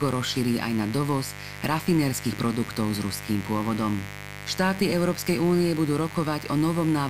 rozšíri aj na dovoz rafinerských produktov s ruským pôvodom. Štáty Európskej únie budú rokovať o novom návrhu